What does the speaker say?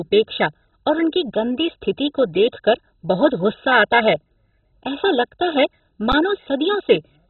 उपेक्षा और उनकी गंदी स्थिति को देख कर बहुत गुस्सा आता है। ऐसा लगता है मानो सदियों से